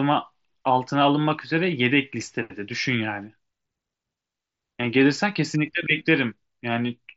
koruma altına alınmak üzere yedek listede. Düşün yani. Yani gelirsen kesinlikle beklerim. Yani